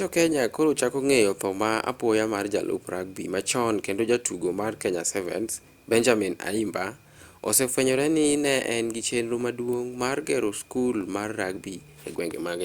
Jo Kenya koro chako ng'eyo tho ma apoya mar jalup rugby machon kendo jatugo mar Kenya Sevens, Benjamin Ayimba, osefwenyore ni ne en gi chenro maduong' mar gero skul mar rugby e gwenge mag